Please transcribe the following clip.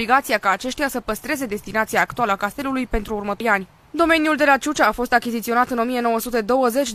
obligația ca aceștia să păstreze destinația actuală a castelului pentru următorii ani. Domeniul de la Ciucea a fost achiziționat în 1920